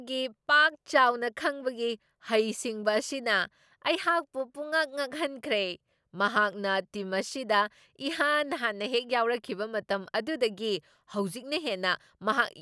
ꯑꯗꯨꯒꯤ ꯄꯥꯛ ꯆꯥꯎꯅ ꯈꯪꯕꯒꯤ ꯍꯩꯁꯤꯡꯕ ꯑꯁꯤꯅ ꯑꯩꯍꯥꯛꯄꯨ ꯄꯨꯝꯉꯛ ꯉꯛꯍꯟꯈ꯭ꯔꯦ, ꯃꯍꯥꯛꯅ ꯇꯤꯝ ꯑꯁꯤꯗ ꯏꯍꯥꯟ ꯍꯥꯟꯅ ꯍꯦꯛ ꯌꯥꯎꯔꯛꯈꯤꯕ ꯃꯇꯝ ꯑꯗꯨꯗꯒꯤ ꯍꯧꯖꯤꯛꯅ ꯍꯦꯟꯅ ꯃꯍꯥꯛ